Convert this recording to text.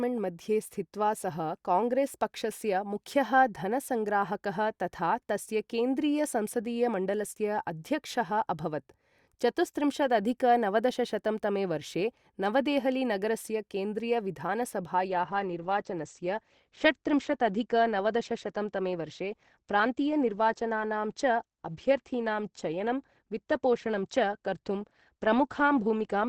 मध्ये स्थित्वा सः काङ्ग्रेस् पक्षस्य मुख्यः धनसङ्ग्राहकः तथा तस्य केन्द्रीय संसदीय मण्डलस्य अध्यक्षः अभवत्, चतुस्त्रिंशदधिक नवदशशतं तमे वर्षे नवदेहली नगरस्य केन्द्रीय विधानसभायाः निर्वाचनस्य, षट्त्रिंशदधिक नवदशशतं तमे वर्षे प्रान्तीय निर्वाचनानां च अभ्यर्थिनां चयनं वित्तपोषणं च कर्तुं प्रमुखां भूमिकां